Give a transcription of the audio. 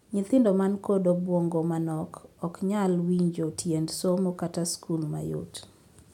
Nyithindo man kod obuongo ma nok ok nyal winjo tiend somo kata skul mayot.